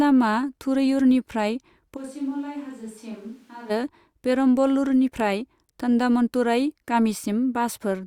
लामा थुरैयूरनिफ्राय पचीमलाई हाजोसिम, आरो पेरम्बलूरनिफ्राय थन्डामन्तुरई गामिसिम बासफोर